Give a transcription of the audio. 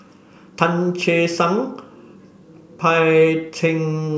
Tan Che Sang Phay Teng